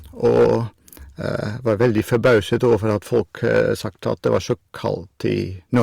Og var veldig forbauset over at folk sagt at det var så kaldt i